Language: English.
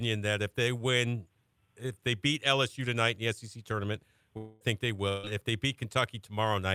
that if they win, if they beat LSU tonight in the SEC tournament, think they will, and if they beat Kentucky tomorrow night,